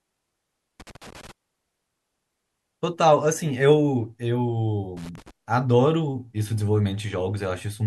Total, assim, eu eu adoro isso, desenvolvimento de jogos, eu acho isso